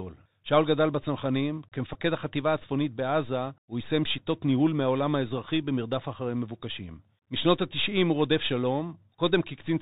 שאול גדל בצנחנים, כמפקד החטיבה הצפונית בעזה, הוא יישם שיטות ניהול מהעולם האזרחי במרדף אחרי מבוקשים. משנות ה-90 הוא רודף שלום, קודם כקצין